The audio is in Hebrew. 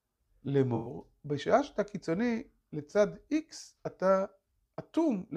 לאמור, בשעה שאתה קיצוני לצד X, אתה אטום